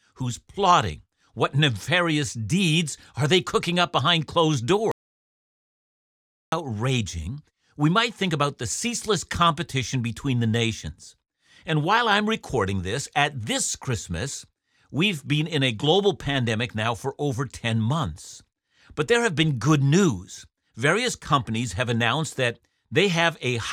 Who's plotting? What nefarious deeds are they cooking up behind closed doors? about raging, we might think about the ceaseless competition between the nations. And while I'm recording this, at this Christmas, we've been in a global pandemic now for over 10 months. But there have been good news. Various companies have announced that they have a